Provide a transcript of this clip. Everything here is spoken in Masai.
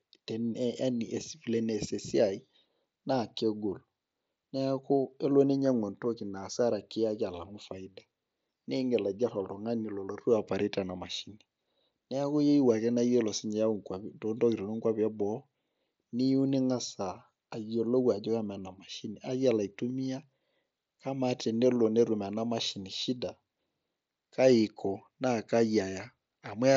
tene ees esiai naa kegol, neeku kelo ninyang'u entoki naa asara kiya alang'u faida neeku igil aiger oltung'ani olotu ayaporet enaduo mashini neeku iyieu ake naa ore sininye too ntokitin oonkuapi eboo , niyieu ning'as ayiolou ajo amaa enamashini iyiolo aitumiya amaa tenelo netum enamashini shida kaji aiko naa kaji aya amu keya